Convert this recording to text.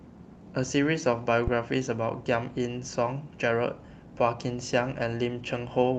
a series of biographies about Giam Yean Song Gerald Phua Kin Siang and Lim Cheng Hoe